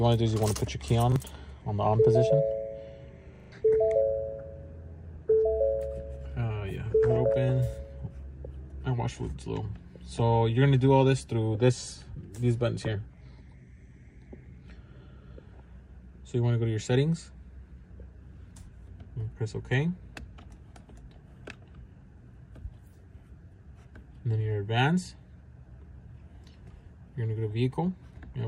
want to do is you want to put your key on on the on position uh yeah open and watch what's low so you're gonna do all this through this, these buttons here. So you wanna go to your settings, and press okay. And then your advanced, you're gonna go to vehicle. You have